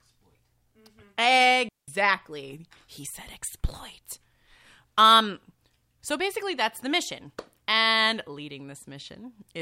Exactly. He said exploit. Um, so basically, that's the mission. And leading this mission